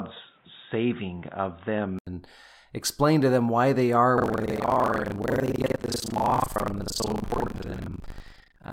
God's saving of them and explain to them why they are where they are and where they get this law from that's so important to them.